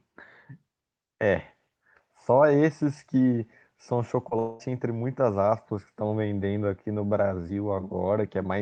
É. Só esses que são chocolate entre muitas aspas que estão vendendo aqui no Brasil agora, que é mais